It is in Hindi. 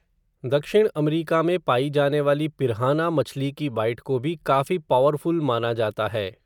दक्षिण अमरीका में पाई जाने वाली पिर्हाना मछली की बाइट को भी काफ़ी पॉवरफ़ुल माना जाता है.